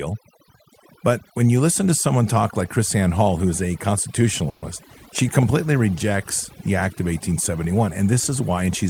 real. But when you listen to someone talk like KrisAnne Hall, who is a constitutionalist, she completely rejects the Act of 1871, and this is why, and she's